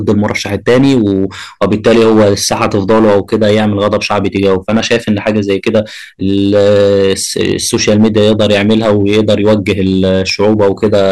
المرشح الثاني و... وبالتالي هو الساحه تفضله او كده يعمل غضب شعبي تجاهه فانا شايف ان حاجه زي كده ال- الس- السوشيال ميديا يقدر يعملها ويقدر يوجه الشعوب او كده